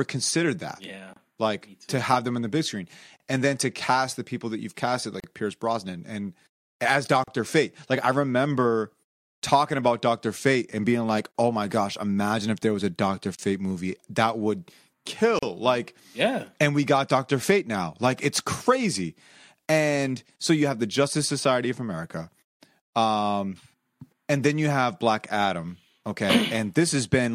considered that. Yeah. Like to have them on the big screen, and then to cast the people that you've casted, like Pierce Brosnan, and as Doctor Fate. Like I remember talking about Doctor Fate and being like, "Oh my gosh, imagine if there was a Doctor Fate movie. That would kill. Like, yeah. And we got Dr. Fate now. Like, it's crazy. And so you have the Justice Society of America. Um, and then you have Black Adam. Okay. and this has been